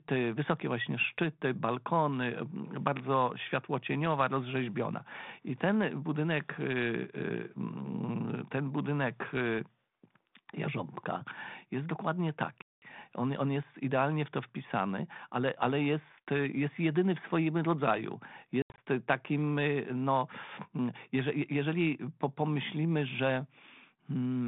wysokie właśnie szczyty, balkony, mm, bardzo światłocieniowa, rozrzeźbiona. I ten budynek, mm, ten budynek Jarząbka jest dokładnie taki. On, on jest idealnie w to wpisany, ale, ale jest, jest jedyny w swoim rodzaju. Jest takim, y, no, mm, jeżeli, jeżeli pomyślimy, że mm,